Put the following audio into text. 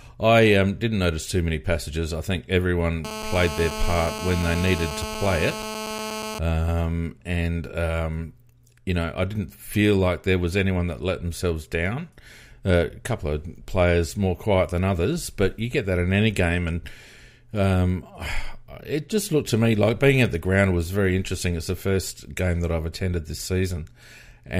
I um, didn't notice too many passages. I think everyone played their part when they needed to play it, um, and um, you know I didn't feel like there was anyone that let themselves down. Uh, a couple of players more quiet than others, but you get that in any game, and um, it just looked to me like being at the ground was very interesting. It's the first game that I've attended this season,